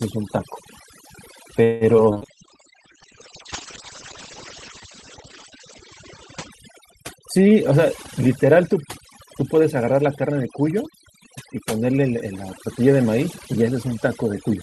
eso es un taco. Pero sí, o sea, literal, tú, tú puedes agarrar la carne de cuyo y ponerle el- el- la tortilla de maíz y ese es un taco de cuyo,